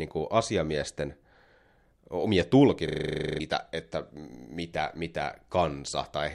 niin kuin asiamiesten omia tulkintoja siitä, että mitä, mitä kansa tai